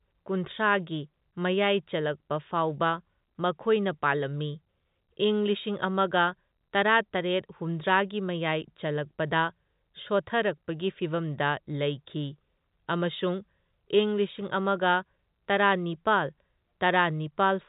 ꯀꯨꯟꯊ꯭ꯔꯥꯒꯤ ꯃꯌꯥꯏ ꯆꯜꯂꯛꯄ ꯐꯥꯎꯕ ꯃꯈꯣꯏꯅ ꯄꯥꯜꯂꯝꯃꯤ, ꯢꯪ ꯂꯤꯁꯤꯡ ꯑꯃꯒ ꯇꯔꯥꯇꯔꯦꯠ ꯍꯨꯝꯗ꯭ꯔꯥꯒꯤ ꯃꯌꯥꯏ ꯆꯜꯂꯛꯄꯗ ꯁꯣꯠꯊꯔꯛꯄꯒꯤ ꯐꯤꯚꯝꯗ ꯂꯩꯈꯤ ꯑꯃꯁꯨꯡ ꯢꯪ ꯂꯤꯁꯤꯡ ꯑꯃꯒ ꯇꯔꯥꯅꯤꯄꯥꯜ ꯇꯔꯥꯅꯤꯄꯥꯜ